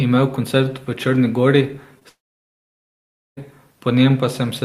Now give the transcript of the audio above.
imel koncert v Črni gori, po njem pa sem